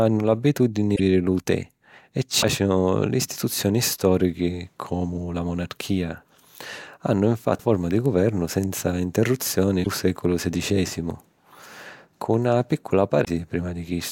hannu l’abbitùdini vìviri lu tè e ci piàcinu l’istituzioni stòrichi comu la monarchìa. Hannu infatti forma di guvernu senza interruzioni sèculu sidicèsimu, cu na pìcciula parèntisi prima di chistu.